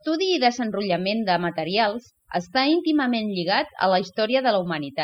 l'estudi i desenrotllament de materials està íntimament lligat a la història de la humanitat.